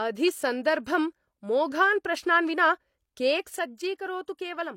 अधिसन्दर्भं मोघान् प्रश्नान् विना केक् सज्जीकरोतु केवलम्।